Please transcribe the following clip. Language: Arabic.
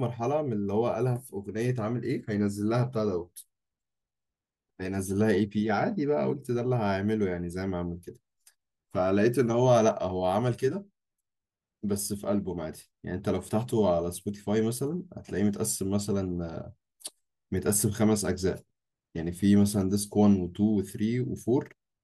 مرحله من اللي هو قالها في اغنيه عامل ايه هينزل لها بتاع دوت هينزل لها اي بي عادي بقى قلت ده اللي هعمله يعني زي ما عمل كده فلقيت ان هو لا هو عمل كده بس في ألبوم عادي يعني انت لو فتحته على سبوتيفاي مثلا هتلاقيه متقسم مثلا متقسم خمس اجزاء يعني في مثلا ديسك 1 و2 و3 و4